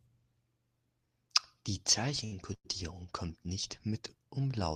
Die Zeichenkodierung kommt nicht mit Umlauten